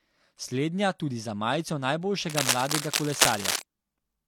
Slednja tudi za majico najboljšega mladega kolesarja.